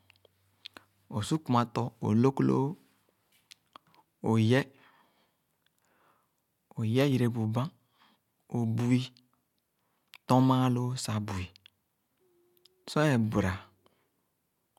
õ-su kuma tɔ, õ-lóg loo, õ-ye, o-ye yere bu bãn, õ-bu-i, tɔn mããn loo sah bu-i. Sor é buera,